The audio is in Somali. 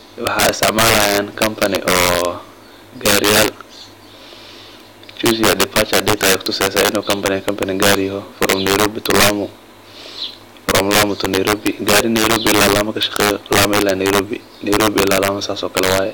ayaa isticmaali waa kampani gaari kashaqeeyo lama ilaa nairobi waqtiga uu baxaayo.